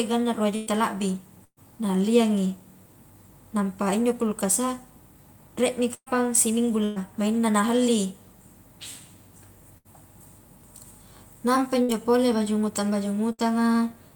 ganna rua juta labbi, na halliangi nampa injo kulkas a rie mi kapang siminggu lah maingna nahalli, nampa injo pole baju ngutang-baju ngutanga